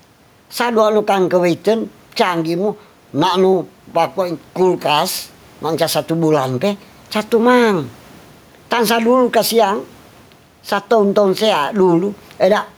sado kankueten cagimu maklu pakoeng kulkas manca satu bulan mpe satu mang tangsa dulu kasian satoton sea lulu